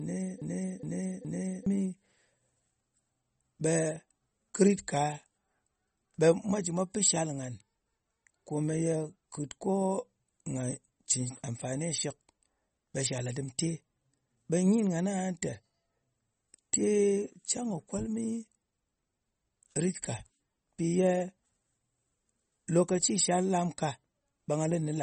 teni kolmi ɓe kɨ rit ka ɓe mwa jɨ mwa pɨ shal ngan komeye kɨt ko nga cɨn amfani shɨk, ɓe shal ɗa dɨm te. Ɓe nyin ngan aha tē, te can kɨ kolmi rit ka mpì ye lokaci ye shal lam ka, ɓe nga lɨ nɨ